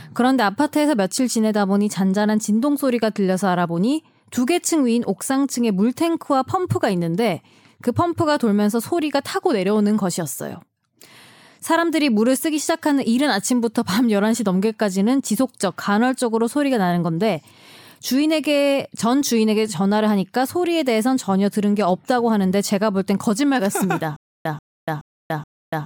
그런데 아파트에서 며칠 지내다 보니 잔잔한 진동 소리가 들려서 알아보니 두 개 층 위인 옥상층에 물탱크와 펌프가 있는데 그 펌프가 돌면서 소리가 타고 내려오는 것이었어요. 사람들이 물을 쓰기 시작하는 이른 아침부터 밤 11시 넘게까지는 지속적, 간헐적으로 소리가 나는 건데 주인에게 전 주인에게 전화를 하니까 소리에 대해선 전혀 들은 게 없다고 하는데 제가 볼 땐 거짓말 같습니다. 물어보니